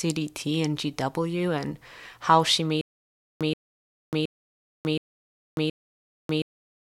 CDT and GW, and how she made